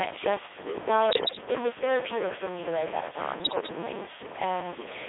that just while it's it was therapeutic for me to write that song golden waves and